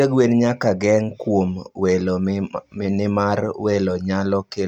gwen nyak geng kuom welo nimar welo nyalo kelo